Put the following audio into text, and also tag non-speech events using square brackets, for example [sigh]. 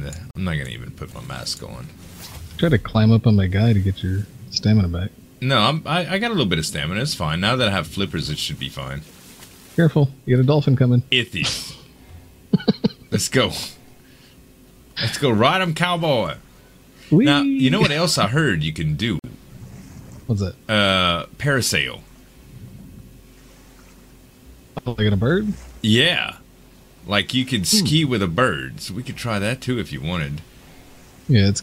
I'm not gonna even put my mask on. Try to climb up on my guy to get your stamina back. No, I'm, i I, got a little bit of stamina. It's fine. Now that I have flippers, it should be fine. Careful. You got a dolphin coming. Ithy. [laughs] Let's go. Let's go ride him, cowboy. Whee! Now, you know what else I heard you can do? What's that? Uh, parasail. Oh, like in a bird? Yeah. Like you could hmm. ski with a bird. So we could try that too if you wanted. Yeah, it's